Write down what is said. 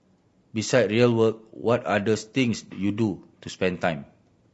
beside real work what are others things you do to spend time